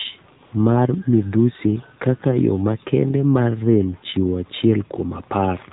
mar midhusi kaka yo makende mar rem chiwo achiel kuom apar.